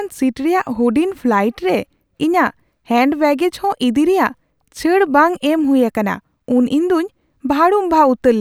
seat ᱨᱮᱭᱟᱜ ᱦᱩᱰᱤᱧ flight ᱨᱮ ᱤᱧᱟᱹᱜ ᱦᱮᱱᱰ ᱵᱮᱹᱜᱮᱡ ᱦᱚᱸ ᱤᱫᱤ ᱨᱮᱭᱟᱜ ᱪᱷᱟᱹᱲ ᱵᱟᱝ ᱮᱢ ᱦᱩᱭ ᱟᱠᱟᱱᱟ ᱩᱱ ᱤᱧᱫᱩᱧ ᱵᱷᱟᱲᱩᱢᱵᱷᱟ ᱩᱛᱟᱹᱨ